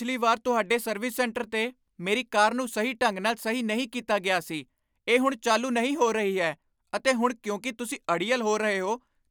ਵਾਰ ਤੁਹਾਡੇ service centre 'ਤੇ ਮੇਰੀ ਕਾਰ ਨੂੰ ਸਹੀ ਢੰਗ ਨਾਲ ਸਹੀ ਨਹੀਂ ਕੀਤਾ ਗਿਆ ਸੀ ਇਹ ਹੁਣ ਚਾਲੂ ਨਹੀਂ ਹੋ ਰਹੀ ਹੈ ਅਤੇ ਹੁਣ ਕਿਉਂਕਿ ਤੁਸੀਂ ਅੜੀਅਲ ਹੋ ਰਹੇ ਹੋ,